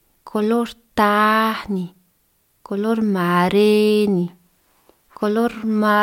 kolor taj ni, kolor mare ni, kolor